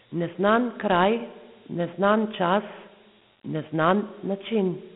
Neznan kraj, neznan čas, neznan način?